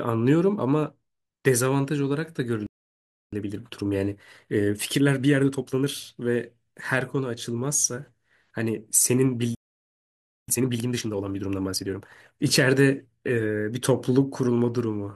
anlıyorum ama dezavantaj olarak da görülebilir bu durum yani. Ee, fikirler bir yerde toplanır ve her konu açılmazsa hani senin bil- senin bilgin dışında olan bir durumdan bahsediyorum. İçeride e, bir topluluk kurulma durumu,